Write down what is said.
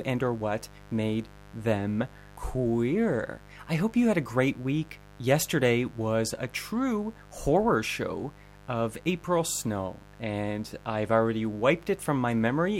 and or what made them queer. I hope you had a great week. Yesterday was a true horror show of April Snow, and I've already wiped it from my memory.